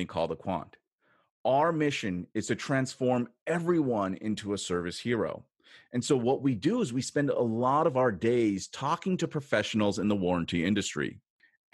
called Aquant. Our mission is to transform everyone into a service hero. And so, what we do is we spend a lot of our days talking to professionals in the warranty industry.